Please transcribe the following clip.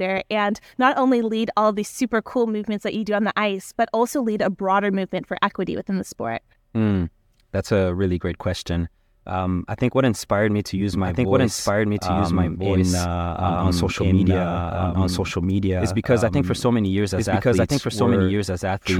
and not only lead all these super cool movements that you do on the ice, but also lead a broader movement for equity within the sport? Mm, that's a really great question. Um, I think what inspired me to use my voice um, in uh, on, on, social media um, is because I think for so many years as athletes, we're